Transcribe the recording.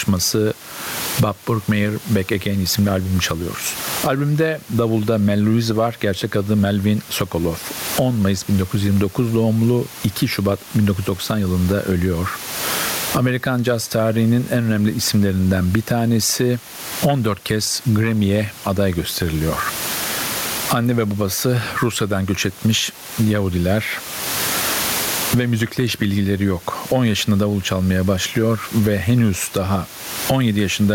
çalışması Bob Brookmeyer Back Again isimli albümü çalıyoruz. Albümde davulda Mel Lewis var, gerçek adı Melvin Sokolov. 10 Mayıs 1929 doğumlu, 2 Şubat 1990 yılında ölüyor. Amerikan caz tarihinin en önemli isimlerinden bir tanesi. 14 kez Grammy'ye aday gösteriliyor. Anne ve babası Rusya'dan göç etmiş Yahudiler ve müzikle hiç bilgileri yok. 10 yaşında davul çalmaya başlıyor ve henüz daha 17